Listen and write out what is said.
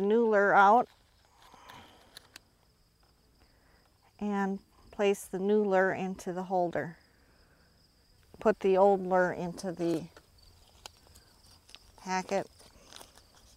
new lure out and place the new lure into the holder. Put the old lure into the packet.